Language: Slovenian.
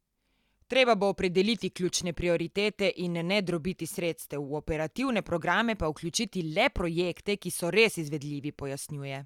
Treba bo opredeliti ključne prioritete in ne drobiti sredstev, v operativne programe pa vključiti le projekte, ki so res izvedljivi, pojasnjuje.